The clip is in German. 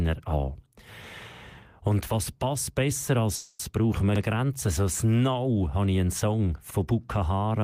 an. Und was passt besser als brauchen wir Grenzen? So Snow habe ich einen Song von Bukahara